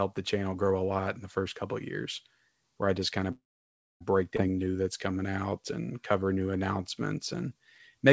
helped the channel grow a lot in the first couple years where I just kind of break everything new that's coming out and cover new announcements and make